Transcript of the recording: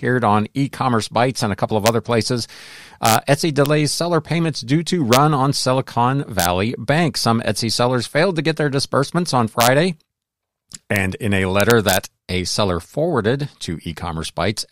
appeared on e commerce bites and a couple of other places. Uh, Etsy delays seller payments due to run on Silicon Valley Bank. Some Etsy sellers failed to get their disbursements on Friday and in a letter that a seller forwarded to EcommerceBytes,